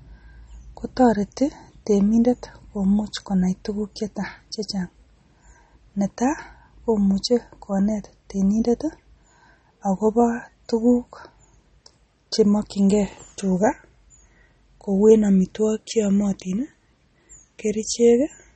i,kotoretii temindet komuch konai tuguuk chechang .Nitok komuche konet reminder akobo tuguuk, chemokyingei tugaa. Kouen amitwogiik cheyoomotin, kerichek